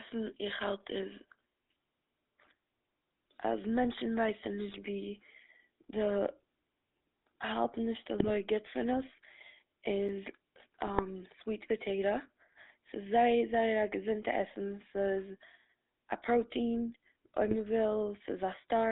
עסן איך האלט איז אז מענטשן ווייסן נישט ווי די- האלטן נישט אזוי גוט פון עס איז סוויט פאטעיטע, ס'איז זייער זייער א געזונטע עסן, ס'איז א פראוטין, אויב מ'וויל- ס'איז א סטארטש